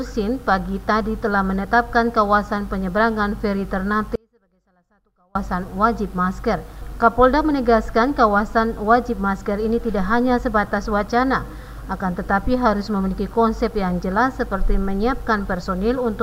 Nursin pagi tadi telah menetapkan kawasan penyeberangan Ferry Ternate kawasan wajib masker. Kapolda menegaskan kawasan wajib masker ini tidak hanya sebatas wacana, akan tetapi harus memiliki konsep yang jelas seperti menyiapkan personil untuk